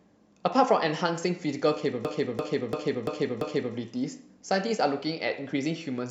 apart from enhancing physical capabilities scientists are looking at increasing human's